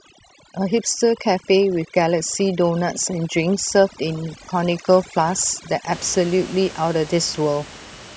A hipster Cafe with galaxy donuts and drinks served in conical flasks that's absolutely outta this world